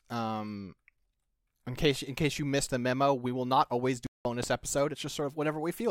Um, in case in case you missed the memo, we will not always do episode. It's just sort of whatever we feel